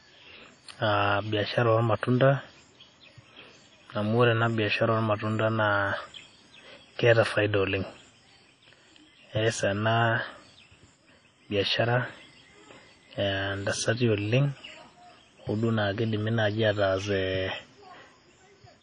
amu uh, biashara ormatunda amu ore ena biashara ormatunda naa keeta faida oleng ees ena biashara eh, ntasati oleng hoduo naa kidimi naaji ataas eh,